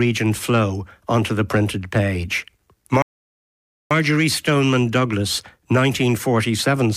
region flow onto the printed page. Marjory Stoneman Douglas' 1947